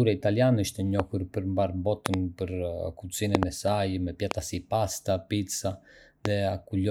italiane është e njohur në mbarë botën për kuzhinën e saj, me pjata si pasta, pica dhe akullore